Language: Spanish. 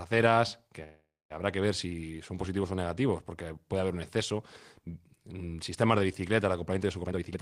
aceras, que habrá que ver si son positivos o negativos, porque puede haber un exceso, mm, sistemas de bicicleta, el componente de su de bicicletas